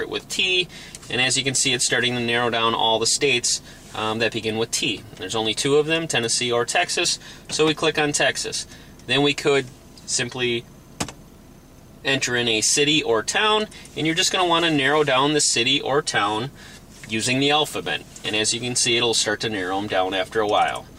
with T, and as you can see, it's starting to narrow down all the states um, that begin with T. There's only two of them, Tennessee or Texas, so we click on Texas. Then we could simply enter in a city or town, and you're just going to want to narrow down the city or town using the alphabet. And as you can see, it'll start to narrow them down after a while.